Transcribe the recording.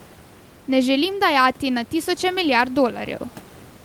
Ne želim dajati na tisoče milijard dolarjev.